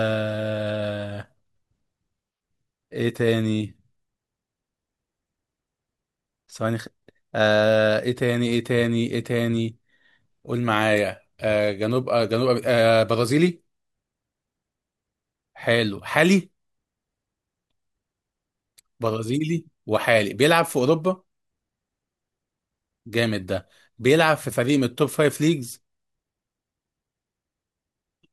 آه... ايه تاني ثواني خ... آه... ايه تاني ايه تاني ايه تاني قول معايا آه... جنوب آه... جنوب أمريكي. آه... برازيلي حلو حالي برازيلي وحالي بيلعب في اوروبا جامد ده بيلعب في فريق من التوب فايف ليجز